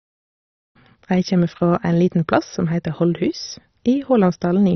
Jeg kjeme fra en liten plass som heter Holdhus i Hålandsdalen i